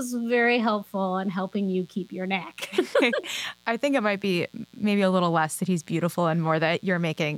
is very helpful in helping you keep your neck. I think it might be maybe a little less that he's beautiful and more that you're making